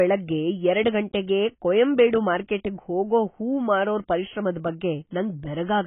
ಬೆಳಗ್ಗೆ ಎರಡು ಗಂಟೆಗೇ ಕೊಯಂಬೇಡು ಮಾರ್ಕೆಟ್ಟಿಗ್ ಹೋಗೋ ಹೂವ್‌ ಮಾರೋರ್‌ ಪರಿಶ್ರಮದ್‌ ಬಗ್ಗೆ ನಂಗ್‌ ಬೆರಗಾಗತ್ತೆ.